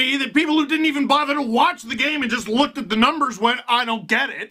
me that people who didn't even bother to watch the game and just looked at the numbers went, I don't get it.